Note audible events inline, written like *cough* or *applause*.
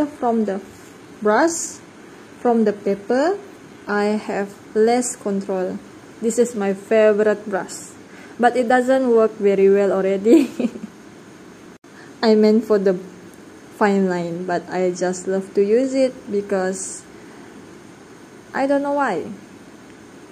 from the brush, from the paper, I have less control. This is my favorite brush. But it doesn't work very well already. *laughs* I meant for the fine line but i just love to use it because i don't know why